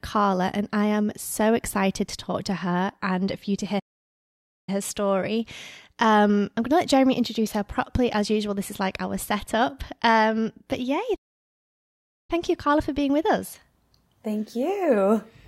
Carla, and I am so excited to talk to her and for you to hear her story. Um, I'm going to let Jeremy introduce her properly, as usual. This is like our setup. Um, but yay, thank you, Carla, for being with us. Thank you.